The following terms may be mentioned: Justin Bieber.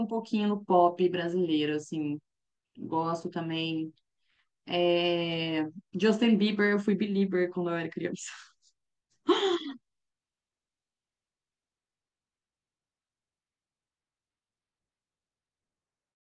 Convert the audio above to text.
um pouquinho no pop brasileiro, assim. Gosto também. É, Justin Bieber, eu fui belieber quando eu era criança.